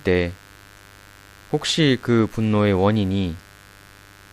때 혹시 그 분노의 원인이